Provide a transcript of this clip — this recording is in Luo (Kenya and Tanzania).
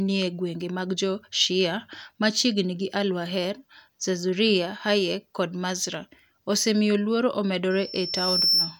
ni e gwenge mag Jo - Shia machiegni gi Al - Waer (Zarzuriya, Hayek, kod Mazraa) osemiyo luoro omedore e taondno.